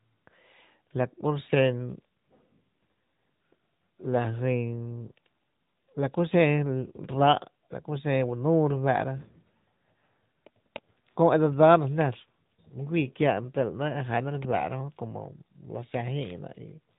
La kuro’ xen la jy, la ku xen ráá’’, la ku xen u núú re fáá’ra, köö e dse dsáána jná my gUíi kiáá e la weé’ e jana re fáá’ra jö, como xa jïï’na,